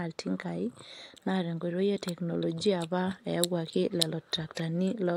iltinkai, na tenkoitoi e teknolojia apa eawuaki lelo tarakitani